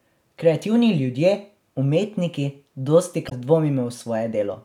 Kreativni ljudje, umetniki, dostikrat dvomimo v svoje delo.